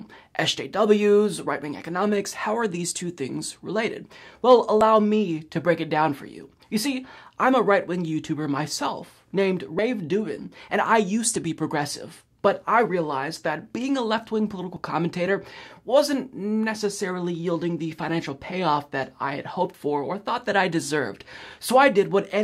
SJWs, right-wing economics, how are these two things related? Well, allow me to break it down for you. You see, I'm a right-wing YouTuber myself, named Rave Dubin, and I used to be progressive but I realized that being a left wing political commentator wasn't necessarily yielding the financial payoff that I had hoped for or thought that I deserved. So I did what any